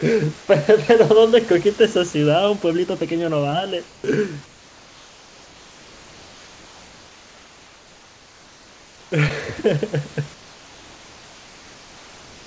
Pero, ¿dónde escogiste esa ciudad? Un pueblito pequeño no vale.